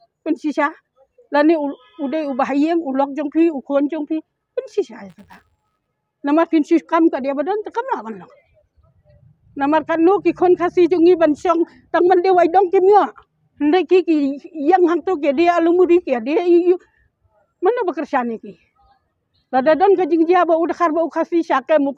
pen si sha la ni u dei u ba yem u lok jong phi u khon jong phi pen si sha ka ta nama pen si kam ka dia badan ta kam la ban lo nama kan nu ki khon khasi jong ni ban song tang man de wai dong ki nyo ne ki ki yang hang to ke dia alumuri ke dia mana bekerja ni ki la da don ka jing dia ba u khar ba u khasi sha ka